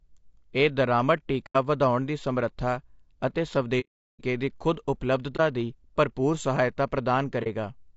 ਇਹ ਦਰਾਮਦ ਟੀਕਾ ਵਧਾਉਣ ਦੀ ਸਮਰੱਥਾ ਅਤੇ ਸਵਦੇਸ਼ੀ ਟੀਕੇ ਦੀ ਖੁ਼ਦ ਉਪਲਬਧਤਾ ਦੀ ਭਰਪੂਰ ਸਹਾਇਤਾ ਪ੍ਰਦਾਨ ਕਰੇਗਾ।